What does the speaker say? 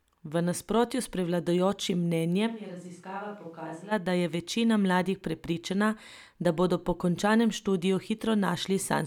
V nasprotju s prevladujočim mnenjem je raziskava pokazala, da je večina mladih prepričana, da bodo po končanem študiju hitro našli